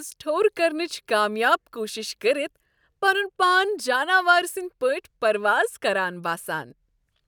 ٹھور كرنٕچہِ کامیاب کوٗشش کٔرتھ پنٗن پان جاناوار سٕنٛدۍ پٲٹھۍ پرواز كران باسان۔